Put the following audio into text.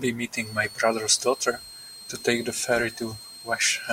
be meeting my brother's daughter to take the ferry to Vashon